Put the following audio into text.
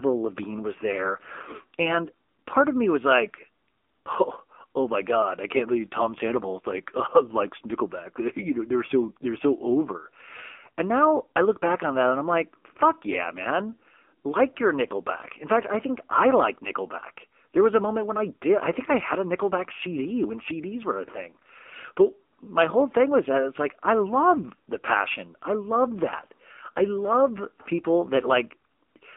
Lavigne was there. And part of me was like, oh, oh my god, I can't believe Tom Sandoval like uh, likes Nickelback. you know, they're so they're so over. And now I look back on that and I'm like, fuck yeah, man. Like your Nickelback. In fact, I think I like Nickelback. There was a moment when I did. I think I had a Nickelback CD when CDs were a thing. But my whole thing was that it's like I love the passion. I love that. I love people that like